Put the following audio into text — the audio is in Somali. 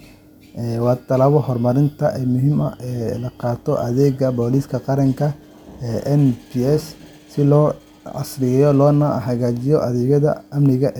waa tallaabo horumarineed oo muhiim ah oo ay qaadayso Adeegga Booliska Qaranka NPS si loo casriyeeyo loona hagaajiyo adeegyada amniga ee